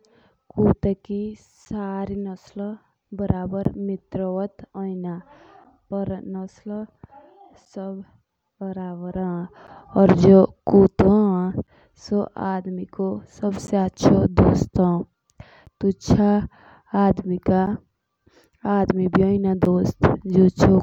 कुत्ते की सारी नसलों बरबर मितरवत होइना। पीआर नैस्लोन एसबी बरबर माननीय। या जो कुत्ता हो तो आदमी को सबसे अच्छा दोस्त हो। तुचा आदमी का आदमी भी होइना दोस्त जोचा